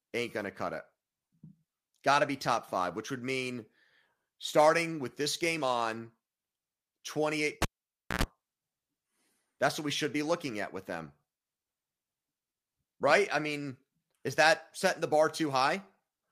ain't gonna cut it. Got to be top five, which would mean starting with this game on 28 That's what we should be looking at with them. Right? I mean, is that setting the bar too high?